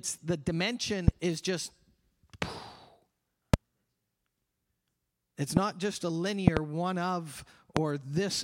it's the dimension is just it's not just a linear one of or this,